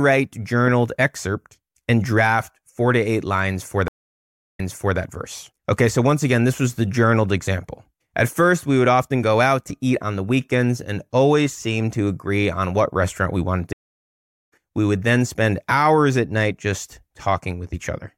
write journaled excerpt and draft four to eight lines for that verse. Okay, so once again, this was the journaled example. At first, we would often go out to eat on the weekends and always seem to agree on what restaurant we wanted to We would then spend hours at night just talking with each other.